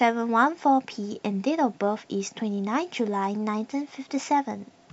seven one four P and date of birth is twenty nine July nineteen fifty seven